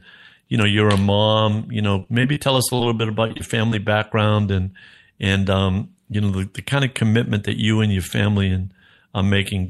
you know you're a mom you know maybe tell us a little bit about your family background and and um, you know the, the kind of commitment that you and your family and are making